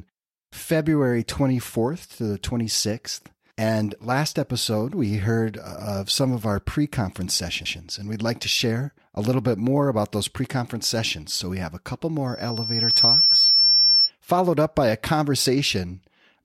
February 24th to the 26th. And last episode, we heard of some of our pre conference sessions, and we'd like to share a little bit more about those pre conference sessions. So we have a couple more elevator talks, followed up by a conversation